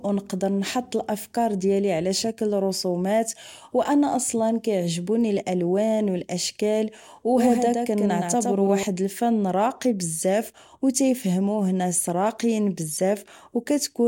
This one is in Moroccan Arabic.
و نقدر نحط الافكار ديالي على شكل رسومات و انا اصلا كيعجبوني الالوان و الاشكال و هداك كنعتبرو واحد الفن راقي بزاف و تيفهموم ناس راقيين بزاف و كتكون